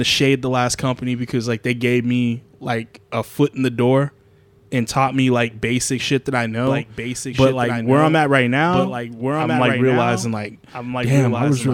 to shade the last company because like they gave me like a foot in the door and taught me like basic shit that I know. But like where I'm at right now, I'm like realizing like, damn, I was re-